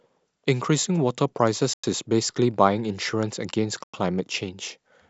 increasing water prices is basically buying insurance against climate change